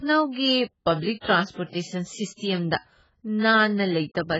ꯂꯈꯅꯧꯒꯤ public transportation ꯁꯤꯁ꯭ꯇꯦꯝꯗ ꯅꯥꯟꯅ ꯂꯩꯇꯕ